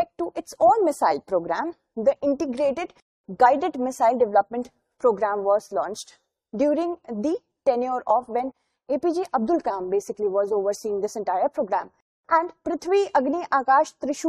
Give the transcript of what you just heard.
to its own missile program, the Integrated Guided Missile Development Program was launched during the tenure of when APJ Abdul Kalam basically was overseeing this entire program. And Prithvi, Agni, Akash, Trishul